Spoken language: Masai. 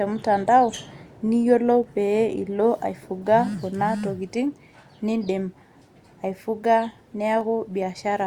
mtandao, niyiolou pee ilo aifuga, kuna tokitin nindim aifuga niaku biashara